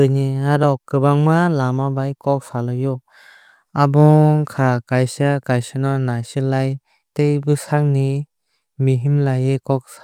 ni aa rok kwbangma lama bai kok salaio. Abo wngkha kaaisa kaaisa no nasiklaiui tei bwsakni mihimlaaiui kok